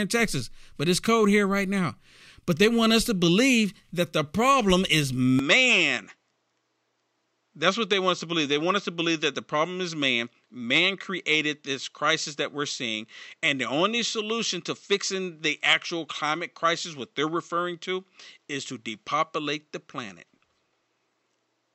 in Texas, but it's cold here right now. But they want us to believe that the problem is man. That's what they want us to believe. They want us to believe that the problem is man. Man created this crisis that we're seeing. And the only solution to fixing the actual climate crisis, what they're referring to, is to depopulate the planet.